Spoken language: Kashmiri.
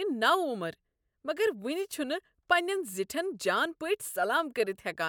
نوعمر مگر وٕنہِ چھُنہٕ پنٛنین زِٹھین جان پٲٹھۍ سلام کٔرتھ ہیكان۔